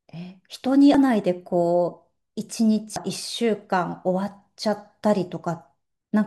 え、人にないでこう、一日一週間終わっちゃったりとか、なん